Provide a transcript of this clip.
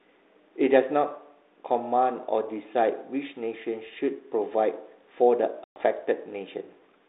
it does not command or decide which nations should provide for the affected nation